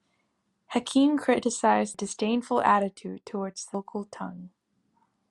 Hakim criticized disdainful attitude towards the local tongue.